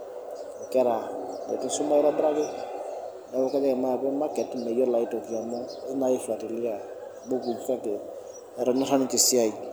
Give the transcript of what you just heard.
nkera, enkisuma aitobiraki neeku ore ejinga atua market meyiolo ajo etonyorra ninche esiai